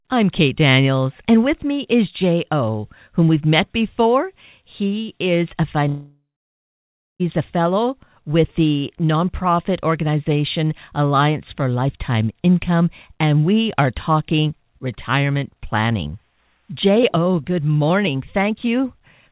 I'm Kate Daniels, and with me is J.O., whom we've met before. He is a financial he's a fellow with the nonprofit organization Alliance for Lifetime Income, and we are talking retirement planning. J.O., good morning. Thank you